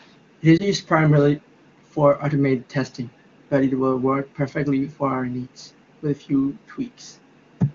It is used primarily for automated testing, but it will work perfectly for our needs, with a few tweaks.